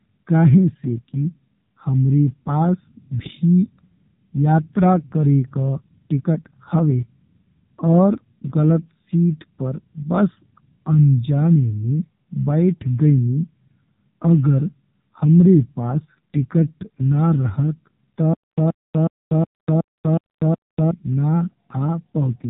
काहे से कि हमरा पास भी यात्रा करे का टिकट हवे और गलत सीट पर बस अनजाने में बैठ गयली। अगर हमरा पास टिकट ना रहत ता ना आ पावती।